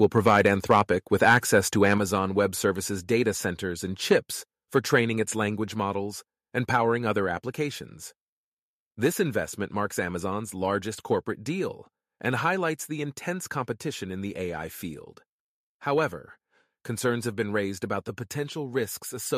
will provide Anthropic with access to Amazon Web Services data centers and chips for training its language models and powering other applications. This investment marks Amazon's largest corporate deal and highlights the intense competition in the AI field. However, concerns have been raised about the potential risks